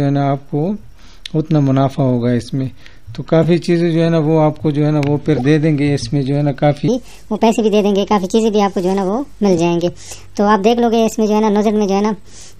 है ना आपको उतना मुनाफा होगा इसमें तो काफ़ी चीज़ें जो है ना वो आपको जो है ना वो फिर दे देंगे इसमें जो है ना काफ़ी वो पैसे भी दे देंगे काफ़ी चीज़ें भी आपको जो है ना वो मिल जाएंगे तो आप देख लोगे इसमें जो है ना नोजेट में जो है ना